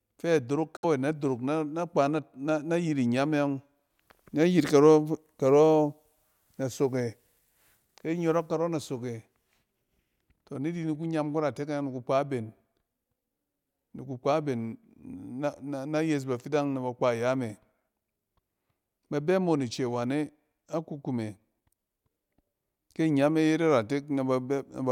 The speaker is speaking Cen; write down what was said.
fɛ dorok kawey na dorok na kpa nan a yit inyam e ɔng, nɛ yit karɔ nasok e, kyɛ a nyɔrɔk karɔ nasoke, tɔ ni di ni kun yam kuratek e ɔng ni ku kpa ben, ni ku kpa ben na-na na yes bafidang na ba kpa ya me. Ba bɛ moon ice wane, akukume ke inyam e yet iratek na ba bɛna ba